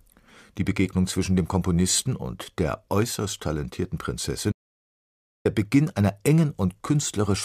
Die Begegnung zwischen dem Komponisten und der äußerst talentierten Prinzessin der Beginn einer engen und künstlerisch